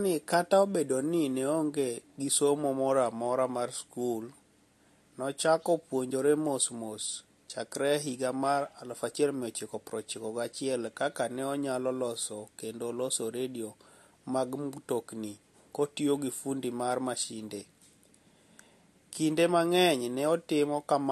nii kata obedo nii ni e oonige gi somo moro amora mar skul, nochako puonijore mos mos chakre higa mar 1991 kaka oniyalo loso kenido loso redio mag mtoknii kotiyo gi funidi mar masinide, kinide manig'eniy ni e otimo